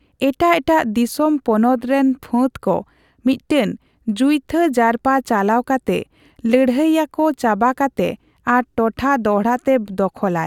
ᱮᱴᱟᱜ ᱮᱴᱟᱜ ᱫᱤᱥᱚᱢ ᱯᱚᱱᱚᱛ ᱨᱮᱱ ᱯᱷᱟᱹᱫᱠᱚ ᱢᱤᱫᱴᱟᱝ ᱡᱩᱭᱛᱷᱟᱹ ᱡᱟᱨᱯᱟ ᱪᱟᱞᱟᱣ ᱠᱟᱛᱮ ᱞᱟᱹᱲᱦᱟᱹᱭᱤᱭᱟᱹᱠᱚ ᱪᱟᱵᱟ ᱠᱟᱛᱮ ᱟᱨ ᱴᱚᱴᱷᱟ ᱫᱚᱲᱦᱟ ᱛᱮ ᱫᱚᱠᱷᱚᱞᱟᱭ